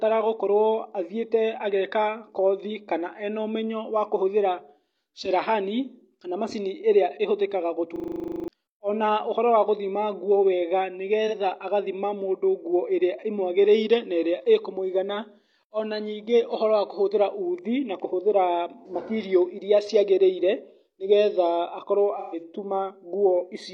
gũkorwo athiĩte ageka kothi kana ena ũmenyo wa kũhũthĩra cerehani kana macini ĩrĩa ĩhũthĩkaga gũtuma, ona ũhoro wa gũthima nguo wega nĩgetha agathima mũndũ nguo ĩrĩa ĩmwagĩrĩire na ĩrĩa ĩkũmũigana, ona ningĩ ũhoro wa kũhũthĩra uthi na kũhũthĩra matirio iria ciagĩrĩire nĩgetha akorwo agĩtuma nguo icio